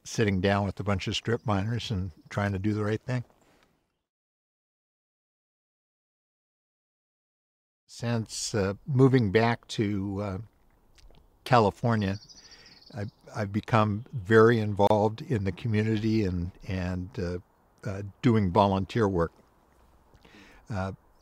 sitting down with a bunch of strip miners and trying to do the right thing. Since uh, moving back to uh, California, I, have become very involved in the community and and uh, uh, doing volunteer work. A uh,